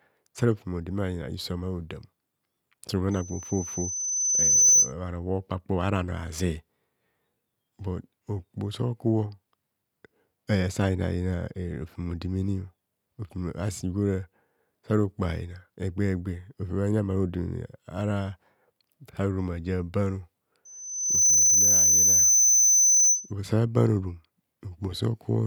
sara rofem odemene ayina iso ama hodam sunhani agwo efefe bhano bho kpa kpo ava bhano aze bur okpo so kubho asa yina yina rofem odemene as gwe ora sara okpo ayina egbe egbe rofem ani amarodemene ara sara orom aja a’ban rofem odemene ayina bur sa ban orom okpo so kubhono